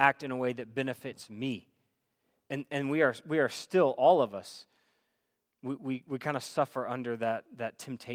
act in a way that benefits me. And, and we, are, we are still, all of us, we, we, we kind of suffer under that, that temptation